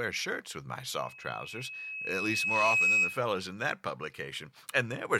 wear shirts with my soft trousers, at least more often than the fellows in that publication, and there were